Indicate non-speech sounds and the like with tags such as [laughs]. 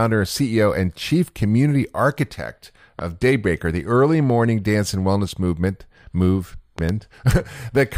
founder, CEO, and chief community architect of Daybreaker, the early morning dance and wellness movement move [laughs] that